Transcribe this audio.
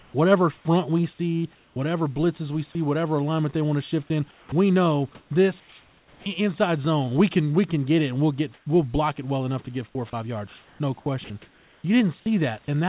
Whatever front we see, whatever blitzes we see, whatever alignment they want to shift in, we know this inside zone. We can we can get it and we'll get we'll block it well enough to get 4 or 5 yards. No question. You didn't see that, and